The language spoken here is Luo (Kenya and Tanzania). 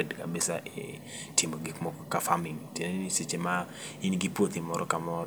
kabisa e timo farming. Tiende ni seche ma in gi puothi moro kamoro